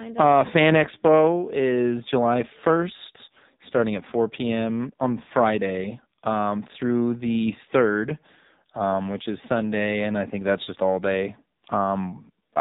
us. Uh, Fan Expo is July 1st, starting at 4 p.m. on Friday um, through the 3rd, um, which is Sunday, and I think that's just all day. Um,